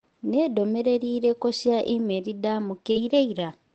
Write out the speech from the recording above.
Nĩ ndũmĩrĩri irĩkũ cia e-mail ndamũkĩire ira?